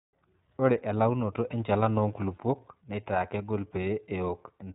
ore elaunoto enchalan oo nkulupuok neitaa kegol pee eouk